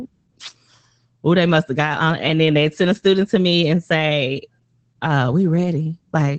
oh, they must have got on. And then they'd send a student to me and say, uh, we ready. Like,